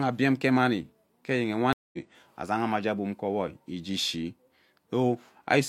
amen ke mani ke eyen ee wani we zaime egie bun ke owoi ige ishi so ari